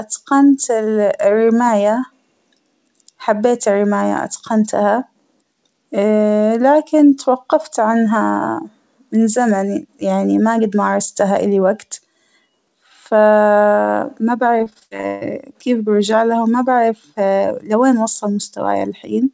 أتقنت الرماية حبيت الرماية أتقنتها، لكن توقفت عنها من زمن يعنى ما جيت مارستها إلى وقت فاااا- ما بعرف كيف برجعلها وما بعرف لوين وصل مستواى الحين،